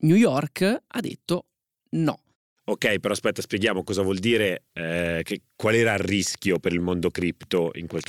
New York, ha detto no. Ok, però aspetta, spieghiamo cosa vuol dire, eh, che, qual era il rischio per il mondo cripto in quel